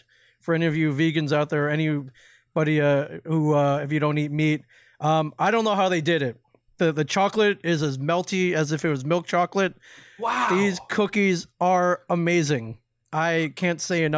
For any of you vegans out there, anybody uh, who, uh, if you don't eat meat, um, I don't know how they did it. The, the chocolate is as melty as if it was milk chocolate. Wow. These cookies are amazing. I can't say enough